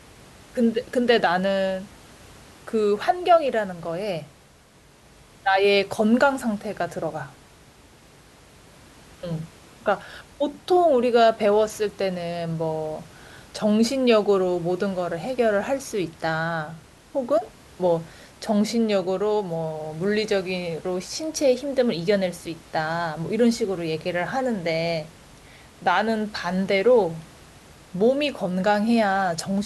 근데, 근데 나는 그 환경이라는 거에 나의 건강 상태가 들어가. 응. 그러니까 보통 우리가 배웠을 때는 뭐 정신력으로 모든 거를 해결을 할 수 있다. 혹은 뭐 정신력으로 뭐 물리적으로 신체의 힘듦을 이겨낼 수 있다. 뭐 이런 식으로 얘기를 하는데 나는 반대로 몸이 건강해야 정신도